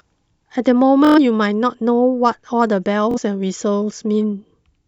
at the moment you might not know what all the bells and whistles mean